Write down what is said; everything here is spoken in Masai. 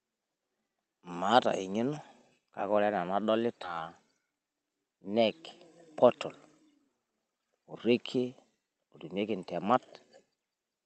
maata eng'eno kake woore enaa enadolita naa knec portal orekiee otemieki ntemat